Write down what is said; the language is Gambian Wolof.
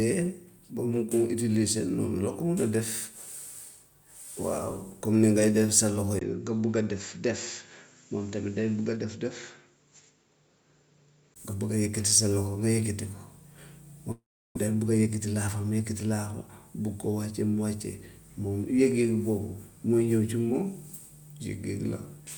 Ndee moom mu ngi koo utiliser noonu la ko mun a def waaw, comme ni ngay def sa loxo yi nga bugg a def def moom tamit day bugg a def def. Nga bugg a yëkkati sa loxo nga yëkkati ko moom day bugg a yëkkati laafam yëkkati laafam, bugg koo wàcce mu wàcce, boo yéegee buggoo ko mooy ñëw ci moom jege na.